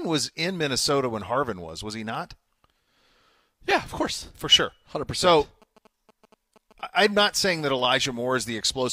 was in minnesota when harvin was was he not yeah, of course, for sure, hundred percent. So, I'm not saying that Elijah Moore is the explosive